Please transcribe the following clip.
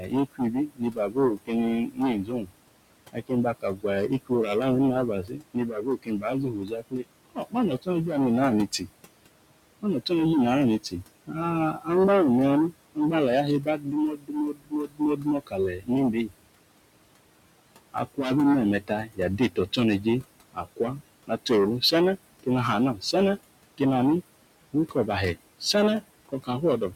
niechwa ibi, niba geyi oki eni ninzo ong. Aki eni baka gu ichworu alam neni aba si, ni ba geyi oki eni ba zi hu zaklee. Ho ma notsoneje ani inaani tsi, ma notsoneje inaani tsi. angba me̱me̱ ya na, angba aleeyi aheba dumo dumo dumo dumo kali mime eeyi. Akung abi nemeta, ya deta otsoneje akwa, na tsoyieru sene. keni ha ana, sene keni ha ni wi ikobahe se̱ne koka fuodo